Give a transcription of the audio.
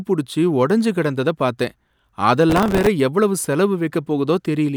பிடிச்சு உடஞ்சு கிடந்தத பார்த்தேன், அதெல்லாம் வேற எவ்வளவு செலவு வைக்கப்போகுதோ தெரியலையே!